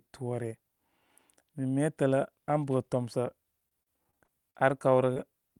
toore. Min metələ an bə tomsə ar kawrə,